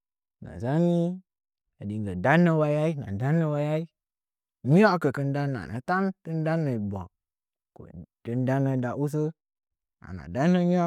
hɨna nzangi hɨna rinkə dannə wapai hɨna dannə wayai ngi wakə kɨn dannanə tan tɨn dannə bwang fɨn dannə de usə ana danna ngi